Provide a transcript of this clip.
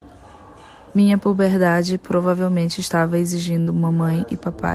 Minha puberdade provavelmente estava exigindo mamãe e papai.